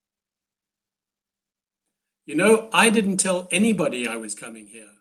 You know I didn't tell anybody I was coming here.